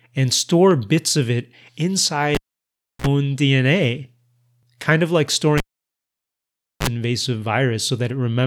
and store bits of it inside own DNA. Kind of like storing invasive virus so that it remembers